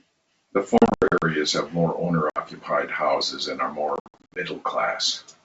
The former areas have more owner-occupied houses and are more middle-class.